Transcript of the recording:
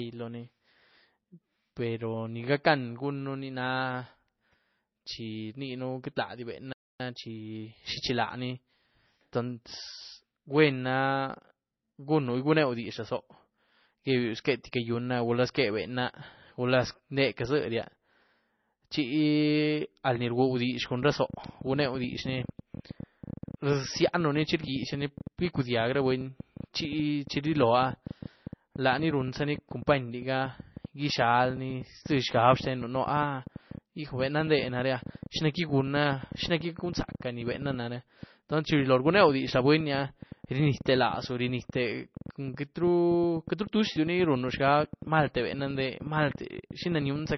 loóni, pero ni gac´gan gunën ni náh chi rníeën queity ladi bená chi xi chí laní, entoncs gwuen na gunu, igwueu dizh la zoó´, gebiu zque´ti cayuna. gula zqué bena, gula nde caziedya chi al ní rgueu dizh cun ra zoóh, rguneu dizh ni rzianu ni chi rgyiezyuni icudyiag ra buny chi chirilo áh lani runzani company ligá izhalyni ztïé xaág xtenú, nou áh hijo, na bena nde nare, xí nac´gi guna, xi nac´gi gun´zaca ni bena nare, entoncs chi rilo rgudeu dizh la buny áh, rnietyé lazu, rnietyte, queityru-queityru tuzydiu ni runu xaáb malté bena ndé, malté, xina nyunzac´ga